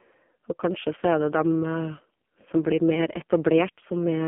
Og kanskje så er det dem som blir mer etablert, som er